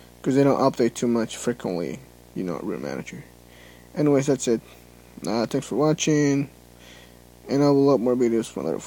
because they don't update too much frequently. You know, ROM Manager. Anyways, that's it. Uh, thanks for watching, and I will upload more videos from other